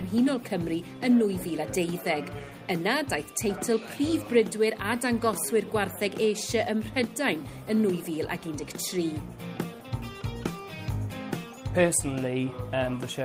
Frenhinol Cymru yn 2012. Yna daeth teitl Prif Brydwyr a Dangoswyr Gwartheg Eisia ym Mhrydain yn 2013. Personally, um, the